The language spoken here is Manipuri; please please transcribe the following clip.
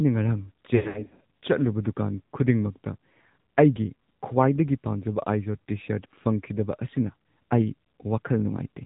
ꯑꯩꯅ ꯉꯔꯥꯡ ꯆꯦꯟꯅꯥꯏꯗ ꯆꯠꯂꯨꯕ ꯗꯨꯀꯥꯟ ꯈꯨꯗꯤꯡꯃꯛꯇ ꯑꯩꯒꯤ ꯈ꯭ꯋꯥꯏꯗꯒꯤ ꯄꯥꯝꯖꯕ ꯑꯥꯏꯖꯣꯗ ꯇꯤ-ꯁꯔꯠ ꯐꯪꯈꯤꯗꯕ ꯑꯁꯤꯅ ꯑꯩ ꯋꯥꯈꯜ ꯅꯨꯡꯉꯥꯏꯇꯦ꯫